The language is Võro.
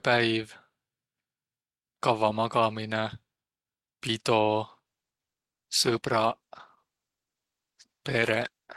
puhkõpäiv, kavva magaminõ, pido, sõbraq, pereq.